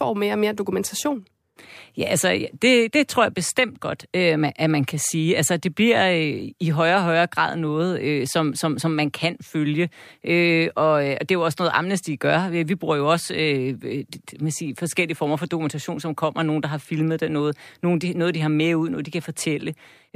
får mere og mere dokumentation? Ja, altså, det, det tror jeg bestemt godt, øh, at man kan sige. Altså, det bliver øh, i højere og højere grad noget, øh, som, som, som man kan følge. Øh, og, øh, og det er jo også noget, Amnesty gør. Vi, vi bruger jo også øh, øh man siger, forskellige former for dokumentation, som kommer. Nogen, der har filmet det, noget, nogen, de, noget, de har med ud, noget, de kan fortælle.